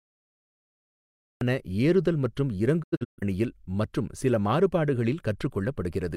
நேரான ஏறுதல் மற்றும் இறங்குதல் பாணியில் மற்றும் சில மாறுபாடுகளில் கற்றுக் கொள்ளப்படுகிறது.